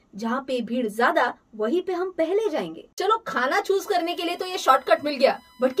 जहाँ पे भीड़ ज्यादा वहीं पे हम पहले जाएंगे चलो खाना चूज करने के लिए तो ये शॉर्टकट मिल गया बट